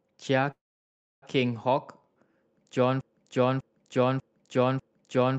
Chia Keng Hock John